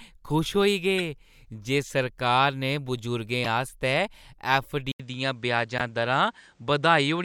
खुश होई गे जे सरकार ने बजुर्गें आस्तै ऐफ्फ.डी. दियां ब्याजां दरां बधाई